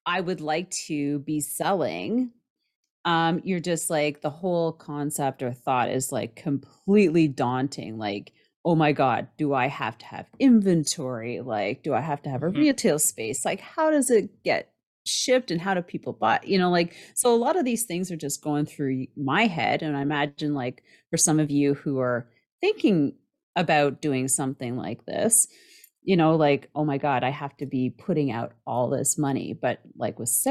I would like to be selling um, you're just like the whole concept or thought is like completely daunting. Like, oh my God, do I have to have inventory? Like, do I have to have a mm-hmm. retail space? Like, how does it get shipped and how do people buy? You know, like, so a lot of these things are just going through my head. And I imagine, like, for some of you who are thinking about doing something like this, you know, like, oh my God, I have to be putting out all this money. But like with